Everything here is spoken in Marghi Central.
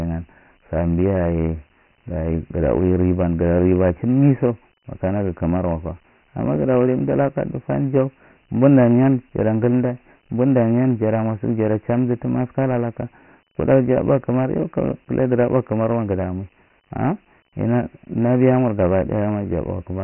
nga sabiyaye. Dayi gada ui riban, sada hanya riban gada ribachin miso, makana ga kanak kwa. Amma gada wuri amdalaka ɗafan jau, mbuda myan ja ngu mda, mbuda man ja mwa sa jada cha dmda ta maskala laka kuɗa ja ɓa kamar. yo gada ɓa kamarwa gada mui, a, ana nabiyamur gaba daya ma ja ɓa kamar.